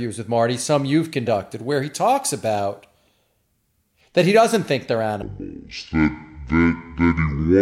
with Marty, some you've conducted, where he talks about that he doesn't think they're animals, that that that he wants